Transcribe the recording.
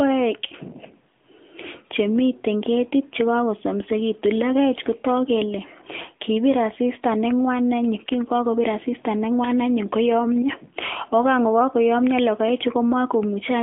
logoek chemiten keetit, chekokosomisekitun .Logoek kotoogu kele kibir asistaa nengwan anyun kin kakobiir asistaa nengwan anyun koyoomyoo. Ak kan kakoyoomyoo logoechu komomu he